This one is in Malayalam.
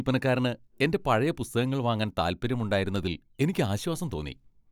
വിൽപ്പനക്കാരന് എന്റെ പഴയ പുസ്തകങ്ങൾ വാങ്ങാൻ താൽപ്പര്യമുണ്ടായിരുന്നതിൽ എനിക്ക് ആശ്വാസം തോന്നി.